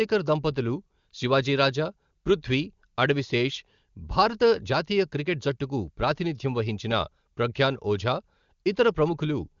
రాజశేఖర్ దంపతులు, శివాజీ రాజా, పృథ్వీ, అడవి శేష్, భారత జాతీయ క్రికెట్ జట్టుకు ప్రాతినిథ్యం వహించిన ప్రగ్యాన్ ఓఝా, ఇతర ప్రముఖులు